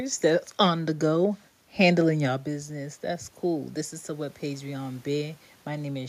that's on the go, handling y'all business. That's cool. This is the web page on Big. My name is